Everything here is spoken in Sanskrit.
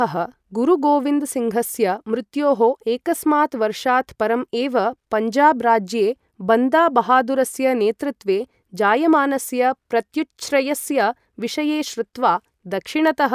गुरु गोविन्द सिङ्घस्य मृत्योः एकस्मात् वर्षात् परम् एव, पञ्जाब् राज्ये बन्दा बहादुरस्य नेतृत्वे जायमानस्य प्रत्युच्छ्रयस्य विषये श्रुत्वा, दक्षिणतः